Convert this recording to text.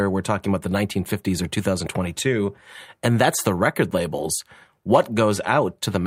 we're talking about the 1950s or 2022, and that's the record labels. What goes out to the